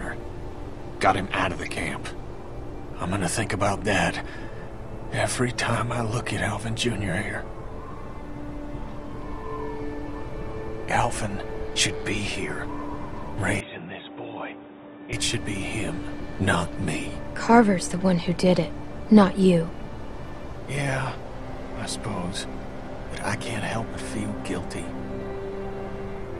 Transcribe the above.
Got him out of the camp. I'm gonna think about that every time I look at Alvin Jr. here. Alvin should be here, raising this boy. It should be him, not me. Carver's the one who did it, not you. Yeah, I suppose but I can't help but feel guilty.